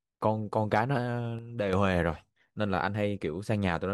con con cái nó đề huề rồi nên là anh hay kiểu sang nhà tụi nó